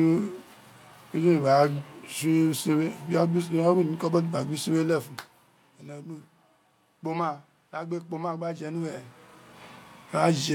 kitchen gba tson usin we ene wi ni cupboad gba gbo usin we lefun ene kpana, da gbe kpana gba je nu were da je